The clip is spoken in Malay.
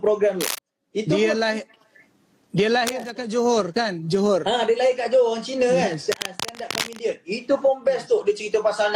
program tu? Itu dia pun, lah dia lahir kan? dekat Johor kan? Johor. Ah, ha, dia lahir kat Johor, orang Cina yes. kan? Ah, stand up comedian. Itu pun best tu. Dia cerita pasal